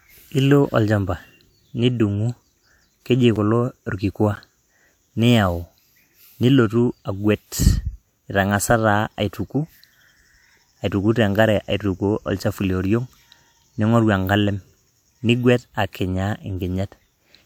ilo olchamba nidung'u keji kulo irkikwa niyau, nilotu agwet itang'asa taa aituku aituku tenkare aitukuo olchafu lioriong ning'oru enkalem nigwet akinyaa inkinyat,